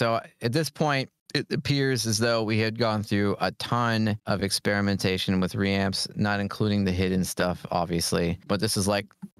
So at this point, it appears as though we had gone through a ton of experimentation with reamps, not including the hidden stuff, obviously. But this is like